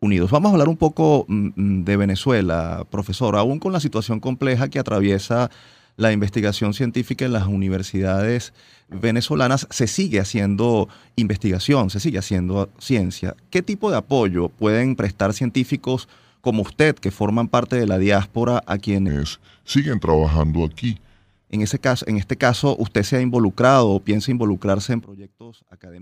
Unidos. Vamos a hablar un poco mm, mm, de Venezuela, profesor, aún con la situación compleja que atraviesa la investigación científica en las universidades venezolanas, se sigue haciendo investigación, se sigue haciendo ciencia. ¿Qué tipo de apoyo pueden prestar científicos como usted, que forman parte de la diáspora, a quienes siguen trabajando aquí? En, caso, en este caso, usted se ha involucrado o piensa involucrarse en proyectos académicos de